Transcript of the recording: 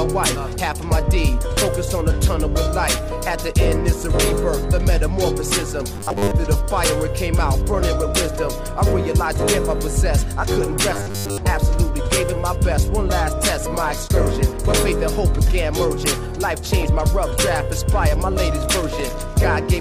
wife. Half of my deed, focused on the life. At the end, it's a rebirth, the metamorphosis. I went through the fire and came out burning with wisdom. I realized that if I possessed, I couldn't rest until I absolutely gave it my best. One last test, my excursion. But faith and hope began merging. Life changed my rough draft, inspired my latest version. God gave